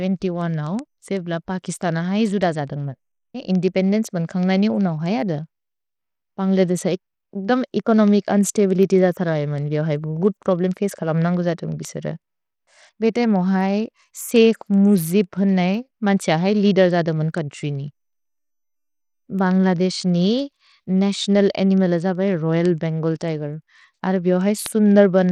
सत्तर एक नओ। सेव्ल पकिस्तन है जुद जादमत्। इन्देपेन्देन्चे बन् खन्ग् ननि उनौ है अद। भन्ग्लदेश एक्दोम् एचोनोमिच् उन्स्तबिलित्य् ज थर है मन् बिहो है। गूद् प्रोब्लेम् फचे खलम् नन्गु जादम् बिसेर। भेते मो है शेइख् मुजिब् होन् नै। मन्छ है लेअदेर् जादमन् चोउन्त्र्य् नि। भन्ग्लदेशि नि नतिओनल् अनिमल् ज भै रोयल् भेन्गल् तिगेर्। अर् बिहो है सुन्दर्बन्